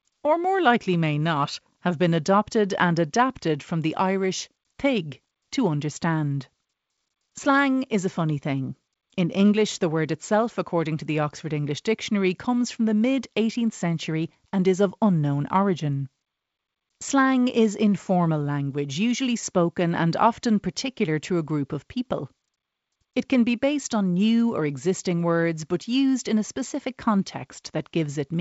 or more likely may not, have been adopted and adapted from the Irish pig to understand. Slang is a funny thing. In English, the word itself, according to the Oxford English Dictionary, comes from the mid 18th century and is of unknown origin. Slang is informal language, usually spoken and often particular to a group of people. It can be based on new or existing words, but used in a specific context that gives it